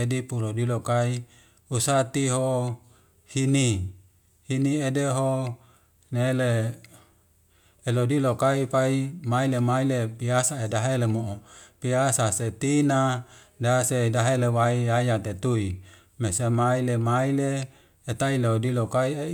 edipuro dilokai, usatiho hini, hini edeho nele elodilokai pai maile maile piasa edahelamo'o, piasa setina dase dahaelaewaya tetui. Misa maile maile etailo dilokai ei